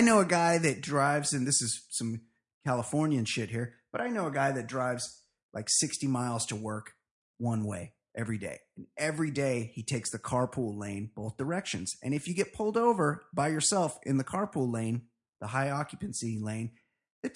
know a guy that drives, and this is some Californian shit here, but I know a guy that drives like 60 miles to work one way every day. And every day he takes the carpool lane both directions. And if you get pulled over by yourself in the carpool lane, the high occupancy lane, the